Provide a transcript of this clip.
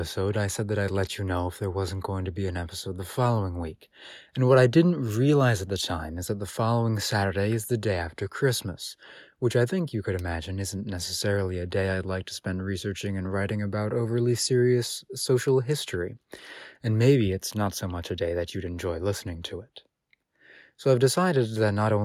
episode, I said that I'd let you know if there wasn't going to be an episode the following week. And what I didn't realize at the time is that the following Saturday is the day after Christmas, which I think you could imagine isn't necessarily a day I'd like to spend researching and writing about overly serious social history. And maybe it's not so much a day that you'd enjoy listening to it. So I've decided that not